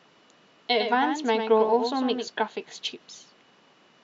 advanced Micro also makes graphics chips